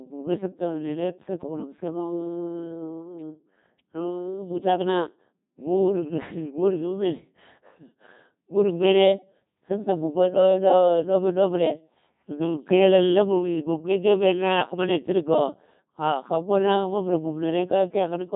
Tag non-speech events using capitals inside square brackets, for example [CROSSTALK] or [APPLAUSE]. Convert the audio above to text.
bubee səpta neɗe pest ghuɗum səbay [HESITATION] mutak na gu rag-gu [LAUGHS] rəgaŋ meɗ gu rəg meɗe səbsa bubaŋ ɗow-ɗow-ɗob-ɗe gu kiyalala ɓubi gu-gu dzebina həna neɗ tə rəgo ha-ha koma avra bubna ne kak kəghna